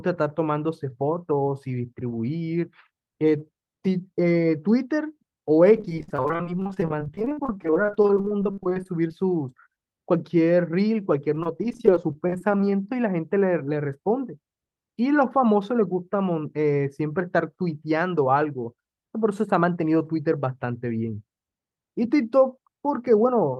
gusta estar tomándose fotos y distribuir. Eh, ti- eh, Twitter o X ahora mismo se mantiene porque ahora todo el mundo puede subir sus, cualquier reel, cualquier noticia, sus pensamientos y la gente le, le responde. Y los famosos les gusta mon- eh, siempre estar tuiteando algo. Por eso se ha mantenido Twitter bastante bien. Y TikTok, porque bueno,